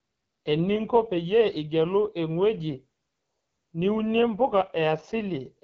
Eningo peyie igelu engueji niunie mpuka easili